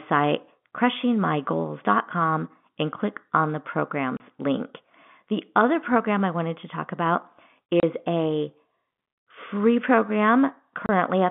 website, crushingmygoals.com, and click on the programs link. The other program I wanted to talk about is a free program currently at